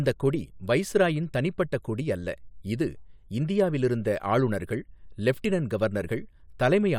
இந்தக் கொடி வைஸ்ராயின் தனிப்பட்ட கொடி அல்ல, இது இந்தியாவில் இருந்த ஆளுநர்கள், லெஃப்டினன்ட் கவர்னர்கள், தலைமை